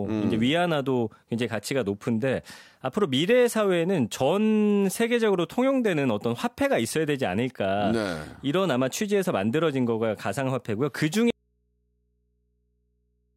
음. 이제 위안화도 굉장히 가치가 높은데 앞으로 미래 사회에는 전 세계적으로 통용되는 어떤 화폐가 있어야 되지 않을까 네. 이런 아마 취지에서 만들어진 거가 가상 화폐고요. 그 중에